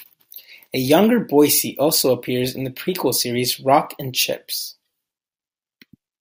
A younger Boycie also appears in the prequel series "Rock and Chips".